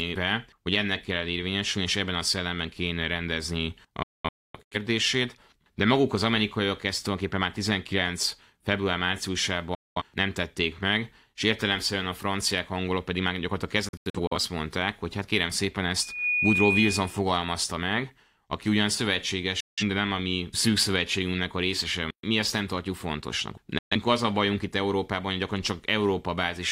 éve, hogy ennek kell érvényesülni, és ebben a szellemben kéne rendezni a határok kérdését. De maguk az amerikaiak ezt tulajdonképpen már 19 február-márciusában nem tették meg, és értelemszerűen a franciák, angolok pedig már gyakorlatilag kezdető fogva azt mondták, hogy hát kérem szépen ezt Woodrow Wilson fogalmazta meg, aki ugyan szövetségesünk, de nem a mi szűk szövetségünknek a részese. Mi ezt nem tartjuk fontosnak. Nekünk az a bajunk itt Európában, hogy gyakran csak Európa bázisában